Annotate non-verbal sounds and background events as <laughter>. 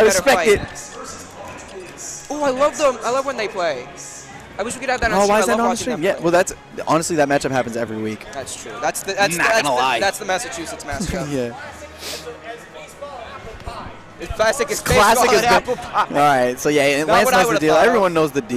I better respect fight. it. Oh, I love them. I love when they play. I wish we could have that on oh, stream. why is that on stream? Yeah, well, that's honestly that matchup happens every week. That's true. That's the that's, Not the, that's, the, that's the Massachusetts <laughs> mascot. yeah. It's classic is classic is apple pie. All right, so yeah, Not Lance knows the deal. Everyone knows the